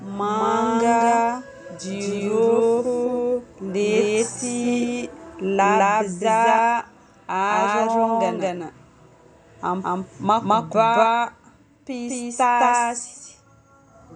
manga, jirofo, letchi, lapzà, arongana, makoba, pistasy.